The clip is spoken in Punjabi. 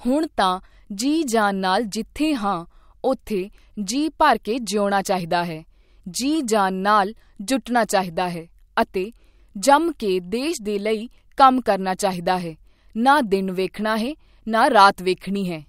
ਹੁਣ ਤਾਂ ਜੀ ਜਾਨ ਨਾਲ ਜਿੱਥੇ ਹਾਂ, ਉੱਥੇ ਜੀਅ ਭਰ ਕੇ ਜਿਉਣਾ ਚਾਹੀਦਾ ਹੈ, ਜੀ ਜਾਨ ਨਾਲ ਜੁਟਣਾ ਚਾਹੀਦਾ ਹੈ ਅਤੇ ਜੰਮ ਕੇ ਦੇਸ਼ ਦੇ ਲਈ ਕੰਮ ਕਰਨਾ ਚਾਹੀਦਾ ਹੈ ਨਾ ਦਿਨ ਵੇਖਣਾ ਹੈ, ਨਾ ਰਾਤ ਵੇਖਣੀ ਹੈ।